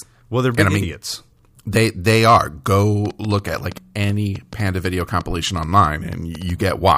Well, they're big and, idiots. I mean, they they are. Go look at like any panda video compilation online, and you get why.